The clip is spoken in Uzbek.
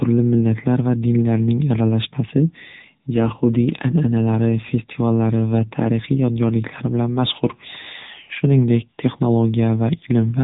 turli millatlar va dinlarning aralashmasi, yahudiy an'analari, festivallari va tarixiy yodgorliklari bilan mashxur. Shuningdek texnologiya va ilm-fan